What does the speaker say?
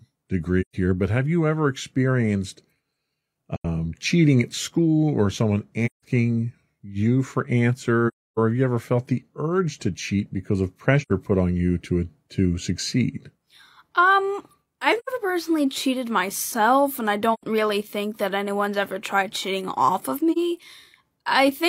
degree here, but have you ever experienced um, cheating at school or someone asking you for answers, or have you ever felt the urge to cheat because of pressure put on you to to succeed? Um, I've never personally cheated myself, and I don't really think that anyone's ever tried cheating off of me. I think